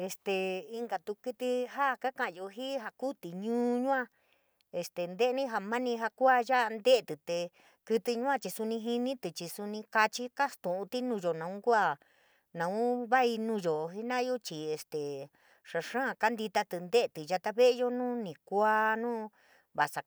Este inkatu kítí jaa kaakayo jii jaa kuu tiñuu ya'a, este nteni jaa mani jaa kuaa ya'a nte'etí, tee kítí yua chii suni jinití chii suni kachi kast'utí nuuyoo naun kuu, naun vai nuyo jinayoo chii este xaa xáá kantitatí nte'etí yata ve'eyoo nu ni kuaa nuu vasa